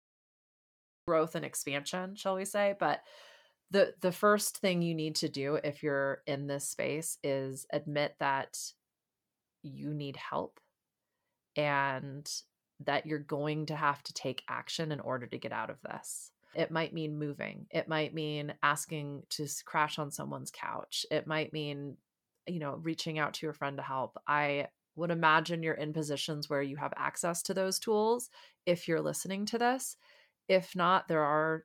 growth and expansion, shall we say, but the the first thing you need to do if you're in this space is admit that you need help and that you're going to have to take action in order to get out of this. It might mean moving. It might mean asking to crash on someone's couch. It might mean, you know, reaching out to your friend to help. I would imagine you're in positions where you have access to those tools if you're listening to this. If not, there are